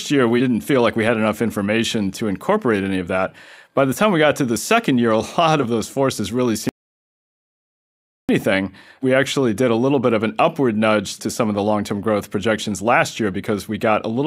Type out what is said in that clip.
year, we didn't feel like we had enough information to incorporate any of that. By the time we got to the second year, a lot of those forces really seemed anything, we actually did a little bit of an upward nudge to some of the long term growth projections last year because we got a little